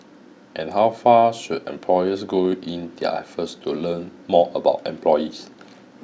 and how far should employers go in their efforts to learn more about employees